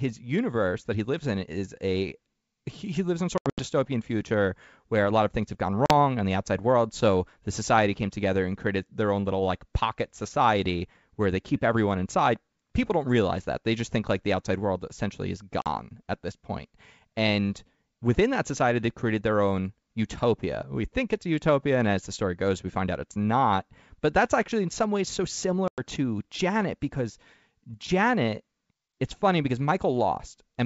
his universe that he lives in is a he, lives in sort of a dystopian future where a lot of things have gone wrong on the outside world. So the society came together and created their own little like pocket society where they keep everyone inside. People don't realize that. They just think like the outside world essentially is gone at this point. And within that society, they created their own utopia. We think it's a utopia, and as the story goes, we find out it's not. But that's actually in some ways so similar to Janet because Janet, it's funny because Michael lost, and